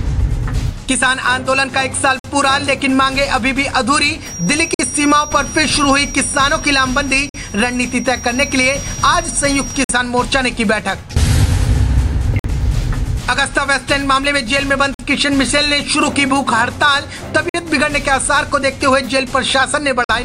किसान आंदोलन का एक साल पूरा लेकिन मांगे अभी भी अधूरी दिल्ली की सीमाओं पर फिर शुरू हुई किसानों की लामबंदी रणनीति तय करने के लिए आज संयुक्त किसान मोर्चा ने की बैठक अगस्ता वेस्टलैंड मामले में जेल में बंद किशन मिशेल ने शुरू की भूख हड़ताल तबियत बिगड़ने के आसार को देखते हुए जेल प्रशासन ने बढ़ाई